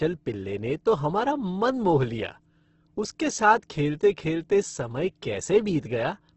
पिल्ले ने तो हमारा मन मोह लिया। उसके साथ खेलते खेलते समय कैसे बीत गया,